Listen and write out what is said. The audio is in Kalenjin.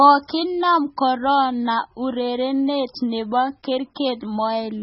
Kokinaam korona urerenindet nebo kriket Moeen Ali